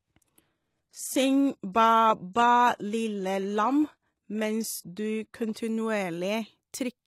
Syng "Bæ bæ lille lam" mens du kontinuerlig trykker